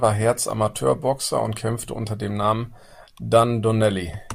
war Hertz Amateurboxer und kämpfte unter dem Namen „Dan Donnelly“.